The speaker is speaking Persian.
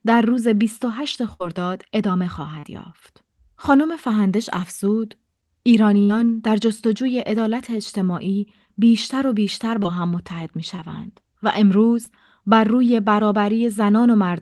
در روز 28 خرداد ادامه خواهد یافت. خانم فهندش افزود ایرانیان در جستجوی عدالت اجتماعی بیشتر و بیشتر با هم متحد می شوند و امروز بر روی برابری زنان و مردان